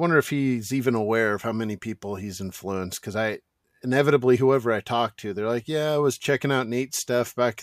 wonder if he's even aware of how many people he's influenced because I inevitably whoever I talk to, they're like, yeah, I was checking out Nate's stuff back